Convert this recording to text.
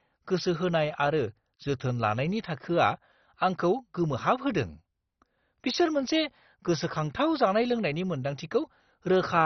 गोसो होनाय आरो जोथोन लानायनि थाखोआ आंखौ गोमोहाबहोदों; बिसोर मोनसे गोसोखांथाव जानाय-लोंनायनि मोन्दांथिखौ रोखा